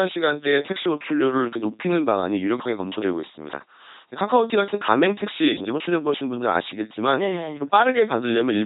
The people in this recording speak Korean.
시간대에 택시 호출료를 이렇게 높이는 방안이 유력하게 검토되고 있습니다. 카카오티 같은 가맹 택시 이제 호출해 보신 분들 아시겠지만 네. 좀 빠르게 받으려면